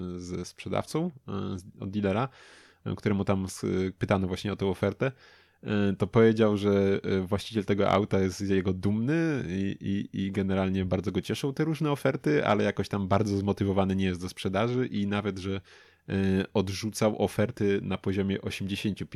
ze sprzedawcą, od dealera, któremu tam pytano właśnie o tę ofertę Y, to powiedział, że y, właściciel tego auta jest z jego dumny i, i, i, generalnie bardzo go cieszą te różne oferty, ale jakoś tam bardzo zmotywowany nie jest do sprzedaży i nawet, że y, odrzucał oferty na poziomie 85